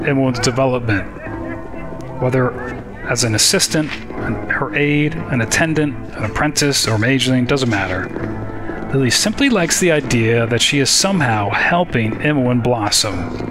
Imoen's development, whether as an assistant, her aide, an attendant, an apprentice, or mageling, doesn't matter. Lilly simply likes the idea that she is somehow helping Imoen blossom,